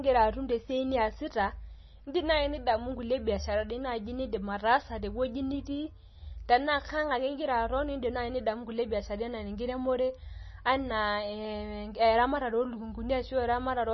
lingira atum tesiai niasita ,indim naji nidamu nkulie biasharani nindim ataasa tewueji nitii ,tenaa kang ake ingira aton nidim naji nidamu nkulie biasharani kulie anaa enkiremore ,anaa eeh eramatare oolukunguni arashu eramatare